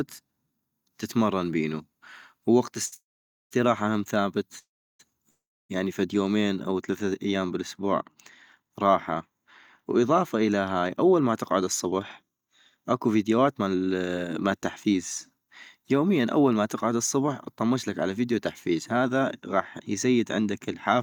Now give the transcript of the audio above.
تتمرن بينو ، ووقت استراحة هم ثابت ، يعني فد يومين أو ثلث ايام بالاسبوع راحة - واضافة إلى هاي أول ما تقعد الصبح اكو فيديوات مال تحفيز ،يومياً أول ما تقعد الصبح اطمشلك على فيديو تحفيز هذا غاح يزيد عندك الحافز